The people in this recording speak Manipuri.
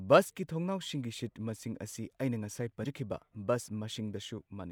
ꯕꯁꯀꯤ ꯊꯣꯡꯅꯥꯎꯁꯤꯡꯒꯤ ꯁꯤꯠ ꯃꯁꯤꯡ ꯑꯁꯤ ꯑꯩꯅ ꯉꯁꯥꯏ ꯄꯟꯖꯈꯤꯕ ꯕꯁ ꯃꯁꯤꯡꯗꯁꯨ ꯃꯥꯟꯅꯩ꯫